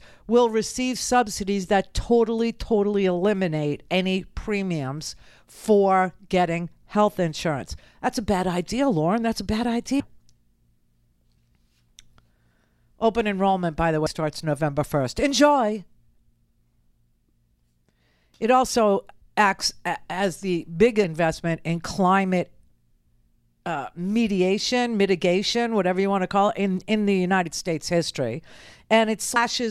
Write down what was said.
will receive subsidies that totally, totally eliminate any premiums for getting health insurance. That's a bad idea, Lauren. That's a bad idea. Open enrollment, by the way, starts November 1st. Enjoy. It also acts as the biggest investment in climate uh, mediation, mitigation, whatever you want to call it, in, in the United States history. And it slashes